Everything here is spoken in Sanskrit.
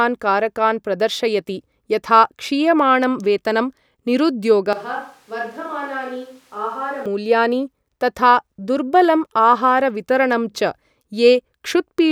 कारकान् प्रदर्शयति, यथा क्षीयमाणं वेतनम्, निरुद्योगः, वर्धमानानि आहारमूल्यानि तथा दुर्बलम् आहार वितरणं च, ये क्षुत्पीडाम्